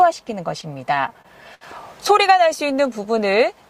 최소화시키는 것입니다. 소리가 날 수 있는 부분을